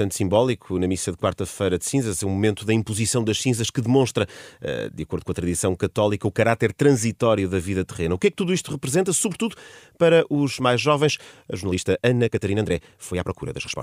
simbólico na missa de quarta-feira de cinzas, um momento da imposição das cinzas que demonstra, eh, de acordo com a tradição católica, o caráter transitório da vida terrena. O que é que tudo isto representa, sobretudo para os mais jovens? A jornalista Ana Catarina André foi à procura das